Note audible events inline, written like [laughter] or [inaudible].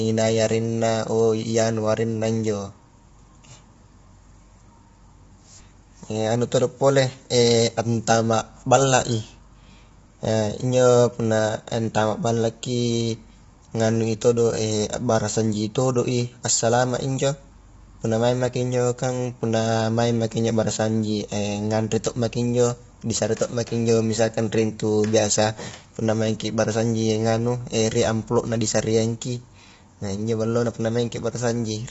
nai arengna, oh ianu arenna injo, [hesitation] anu todo pole, [hesitation] antama balla i, [hesitation] injo punna antama ballakki, nganui todo [hesitation] abbarasanji todoi, assalama injo, punna maing maki injo kan punna maing maki injo a barasanji [hesitation] ngare to maki injo, disare to maki injo misalkan rie intu biasa punna maingki barasanji anu [hesitation] riek amplopna disareangki, nah injo ballona punna maingki a barasanji